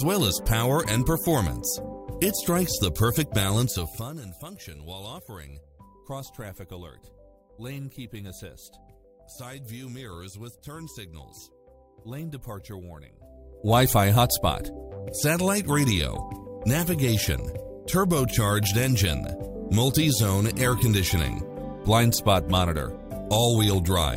well as power and performance. It strikes the perfect balance of fun and function while offering cross-traffic alert, lane keeping assist, side view mirrors with turn signals, lane departure warning, Wi-Fi hotspot, satellite radio, navigation, turbocharged engine, multi-zone air conditioning, blind spot monitor, all-wheel drive,